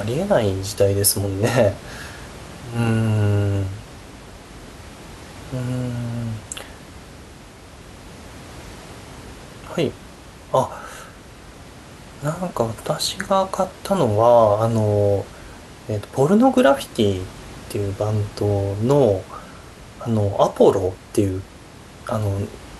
ありえない時代ですもんね。うーん。うーん。はい。あ、なんか私が買ったのは、あの、えっと、ポルノグラフィティっていうバンドの、あの、アポロっていう、あの、